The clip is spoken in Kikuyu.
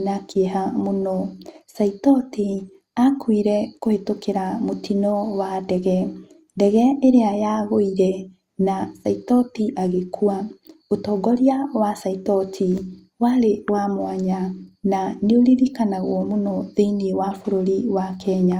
na kĩeha mũno. Saitotio akuire kũhĩtũkĩra mũtino wa ndege. Ndege ĩrĩa yagũire na Saitoti agĩkua. Ũtongoria wa Saitoti warĩ wa mwanya na nĩũririkanagwo mũno thĩiniĩ wa bũrũri wa Kenya.